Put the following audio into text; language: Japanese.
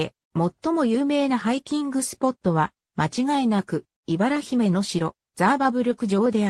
で、最も有名なハイキングスポットは、間違いなく、茨姫の城、ザーバブルク城で